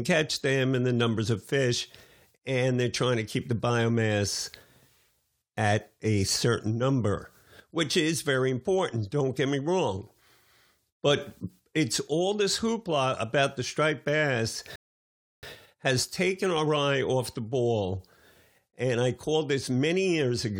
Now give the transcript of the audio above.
catch them and the numbers of fish, and they're trying to keep the biomass at a certain number, which is very important. Don't get me wrong. But it's all this hoopla about the striped bass has taken our eye off the ball. And I called this many years